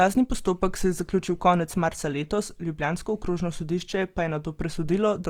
Dokazni postopek se je zaključil konec marca letos, ljubljansko okrožno sodišče pa je nato presodilo,